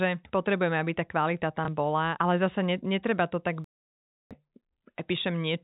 že potrebujeme, aby tá kvalita tam bola, ale zase netreba to tak píšem niečo,